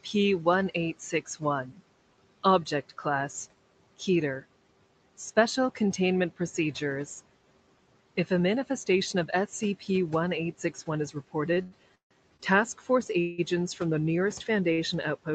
1861. Object class Keter. Special containment procedures. If a manifestation of SCP 1861 is reported, Task Force agents from the nearest Foundation outpost